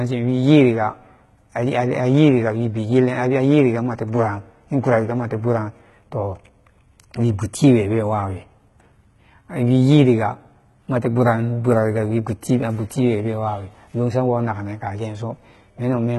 wiyiribo wiyiriga ama samen wi yiriga mateburan wiyiriga mate buran toh wibutiwe bewawe wiyiriga mate buran iburariga wi butiwebe wawe awason wo naganen kageso menewmebu